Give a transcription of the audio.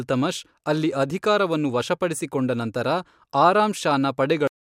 ಅಲ್ತಮಷ್, ಅಲ್ಲಿ ಅಧಿಕಾರವನ್ನು ವಶಪಡಿಸಿಕೊಂಡ ನಂತರ ಆರಾಮ್ ಷಾನ ಪಡೆಗಳನ್ನು